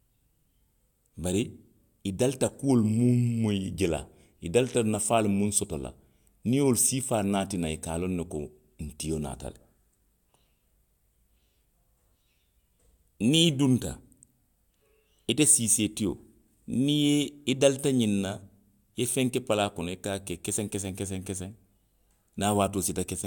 Bari idalita kuolu muŋ moyi, je la, i dalita nafaalu minnu soto la. niŋ i ye wolu siifaa naati naŋ. i ka a loŋ ne ko, ntio naata le. niŋ i dunta. ite siisee tio. niŋ i dalita ňiŋ na. i ka feŋ ke palaa kono i ka a ke keseŋ, kesew, keseŋ. keseŋ, niŋ a waatoo siita keseŋ